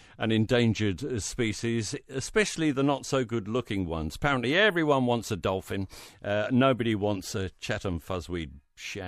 an endangered species, especially the not so good looking ones. Apparently, everyone wants a dolphin. Uh, nobody wants a Chatham fuzzweed shag,